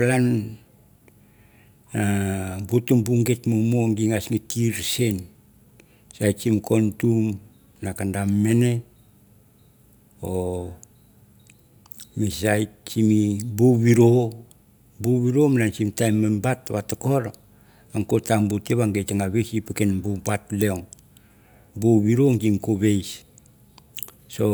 palan bu tuumbu git sin no tir sin. Site sim kontun mi kandar mi manie or site sim bu viro bu viro sim time mi bate te kor a ke tambu na git tete e pukieng bu but leong, bu viro bin ko vise so